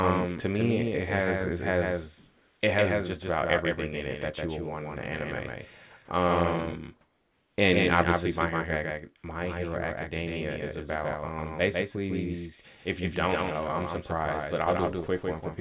Um, to me, it has it has it has just about everything in it that you will want in an anime. Um, and obviously, My Hero My Hero Academia is about um, basically these. If you don't know, I'm surprised, but I'll do a quick one for